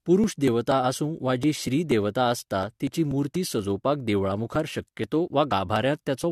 पुरुश देवता आसूं वा जी श्री देवता आसता तेची मुर्ती सजोवपाक देवळां मुखार शक्यतो वा गाभाऱ्यांत तेचो